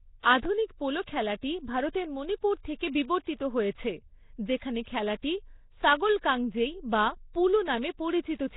আধুনিক পোলো খেলাটি ভারতের মণিপুর থেকে বিবর্তিত হয়েছে, যেখানে খেলাটি 'সাগোল কাংজেই' বা 'পুলু' নামে পরিচিত